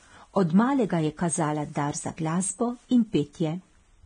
Od malega je kazala dar za glasbo in petje.